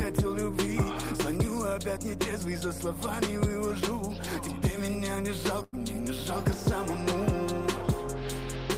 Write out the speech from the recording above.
хотел любви Звоню опять не трезвый, за слова не вывожу Тебе меня не жалко, мне не жалко самому